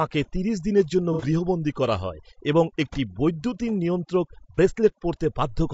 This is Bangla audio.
তাঁকে তিরিশ দিনের জন্য গৃহবন্দী করা হয় এবং একটি বৈদ্যুতিন নিয়ন্ত্রক ব্রেসলেট পরতে বাধ্য